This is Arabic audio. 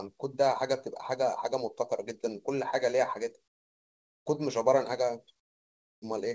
الكود ده حاجه بتبقى حاجه حاجه مبتكره جدا كل حاجه ليها حاجات كود مش عباره عن حاجه امال ايه